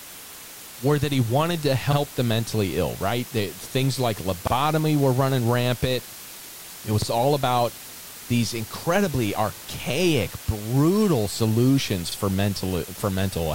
were that he wanted to help the mentally ill, right? things like lobotomy were running rampant. It was all about these incredibly archaic, brutal solutions for mental for mental